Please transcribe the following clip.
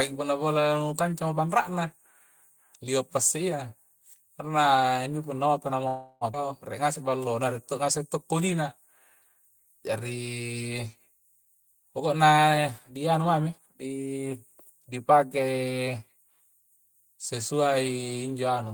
punna pole ngungkancang panra' na liwa' pisseia pernah injo punna oto na motoro re ngaseng ballo na rie to ngase to kodi na jari pokokna di anu mami di pakai sesuai injo anu